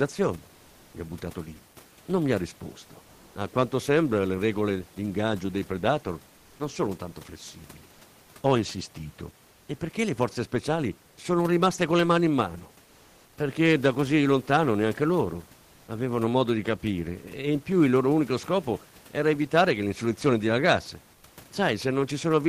l'autorizzazione? Gli ho buttato lì. Non mi ha risposto. A quanto sembra le regole d'ingaggio dei Predator non sono tanto flessibili. Ho insistito. E perché le forze speciali sono rimaste con le mani in mano? Perché da così lontano neanche loro avevano modo di capire e in più il loro unico scopo era evitare che l'insurrezione dilagasse. Sai, se non ci sono